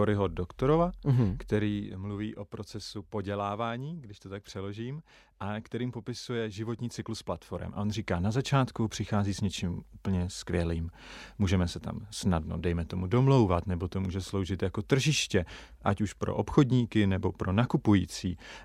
Koryho Doktorova, mm-hmm. který mluví o procesu podělávání, když to tak přeložím, a kterým popisuje životní cyklus platform. A on říká, na začátku přichází s něčím úplně skvělým. Můžeme se tam snadno, dejme tomu, domlouvat, nebo to může sloužit jako tržiště, ať už pro obchodníky nebo pro nakupující.